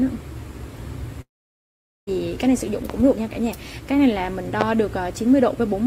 thì cái này sử dụng cũng được nha cả nhà cái này là mình đo được 90 ờ, độ với